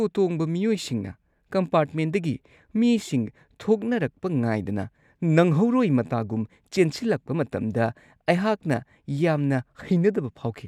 ꯇꯣꯡꯕ ꯃꯤꯑꯣꯏꯁꯤꯡꯅ ꯀꯝꯄꯥꯔ꯭ꯠꯃꯦꯟꯗꯒꯤ ꯃꯤꯁꯤꯡ ꯊꯣꯛꯅꯔꯛꯄ ꯉꯥꯏꯗꯅ ꯅꯪꯍꯧꯔꯣꯏ ꯃꯇꯥꯒꯨꯝ ꯆꯦꯟꯁꯤꯜꯂꯛꯄ ꯃꯇꯝꯗ ꯑꯩꯍꯥꯛꯅ ꯌꯥꯝꯅ ꯍꯩꯅꯗꯕ ꯐꯥꯎꯈꯤ ꯫